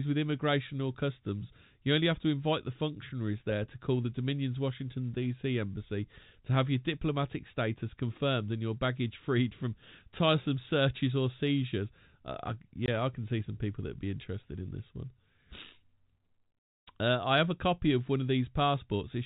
with immigration or customs, you only have to invite the functionaries there to call the Dominion's Washington, D.C. embassy to have your diplomatic status confirmed and your baggage freed from tiresome searches or seizures. Uh, I, yeah, I can see some people that would be interested in this one. Uh, I have a copy of one of these passports